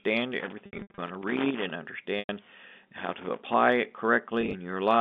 everything you're going to read and understand how to apply it correctly in your